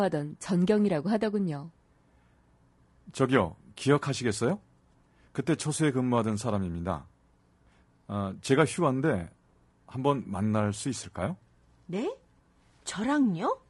근무하던 전경이라고 하더군요. 저기요, 기억하시겠어요? 그때 초소에 근무하던 사람입니다. 아, 제가 휴가데 한번 만날 수 있을까요? 네? 저랑요?